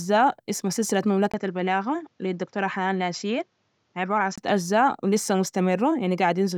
أجزاء اسمه، سلسلة مملكة البلاغة، للدكتورة حنان لاشين، عبارة عن ست أجزاء ولسه مستمرة، يعني جاعد ينزل